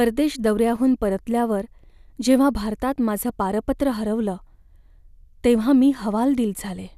परदेश दौऱ्याहून परतल्यावर जेव्हा भारतात माझं पारपत्र हरवलं तेव्हा मी हवालदिल झाले.